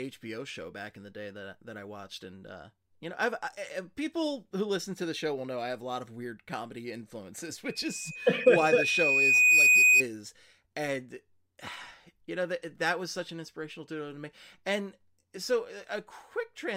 hbo show back in the day that that i watched and uh you know i've I, people who listen to the show will know i have a lot of weird comedy influences which is why the show is like it is and you know that that was such an inspirational duo to me and so a quick